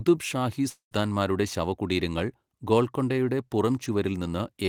ഖുതുബ് ഷാഹി സുൽത്താന്മാരുടെ ശവകുടീരങ്ങൾ ഗോൽക്കൊണ്ടയുടെ പുറംചുവരിൽ നിന്ന്